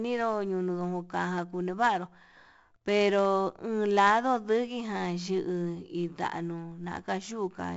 juniru yunioka kunevaru n du nuriján, yiuu indanu ndakayuka